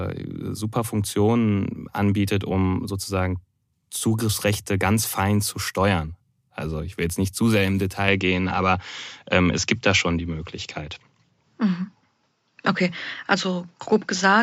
äh, super Funktionen anbietet, um sozusagen Zugriffsrechte ganz fein zu steuern. Also ich will jetzt nicht zu sehr im Detail gehen, aber ähm, es gibt da schon die Möglichkeit. Mhm. Okay, also grob gesagt